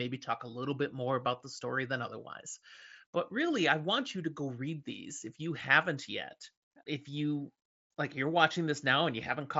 maybe talk a little bit more about the story than otherwise. But really, I want you to go read these if you haven't yet. If you like you're watching this now and you haven't